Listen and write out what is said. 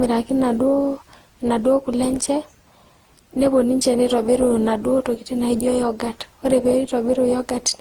neemiraki inaduo, inaduo kule enche nepwo ninche nitobiru inaduo tokiting naijo yogurt. Ore pee itobiru yogurt